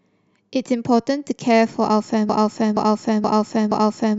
it's important to care for our family